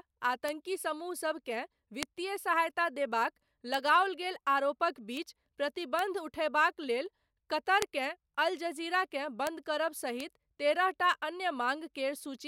आतन्की समूह सबकेँ वित्तीय सहायता देबाक, लगाओल गेल आरोपक बीच, प्रतिबन्ध उठयबाक लेल, कतरकेँ, अल जजीराकेँ बन्द करब सहित, तेरहटा अन्य माङ्ग केर सूची